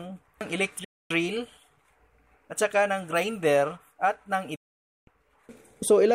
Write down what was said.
ng electric drill at saka ng grinder at ng iba So